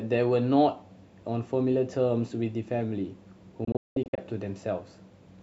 they were not on familiar terms with the family who mostly kept to themselves